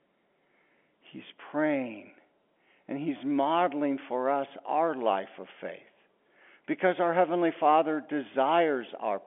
He's praying and he's modeling for us our life of faith because our Heavenly Father desires our